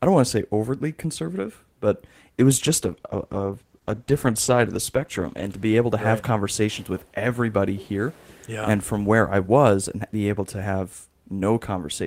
I don't want to say overtly conservative, but it was just a, a, a different side of the spectrum. And to be able to right. have conversations with everybody here yeah. and from where I was and be able to have no conversation